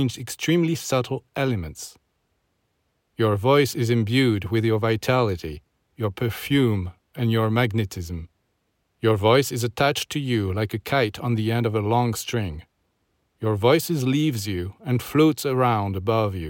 extremely subtle elements. Your voice is imbued with your vitality, your perfume, and your magnetism. Your voice is attached to you like a kite on the end of a long string. Your voice leaves you and floats around above you,